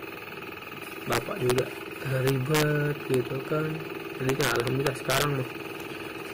bapak juga ribet gitu kan jadi ya alhamdulillah sekarang loh uh,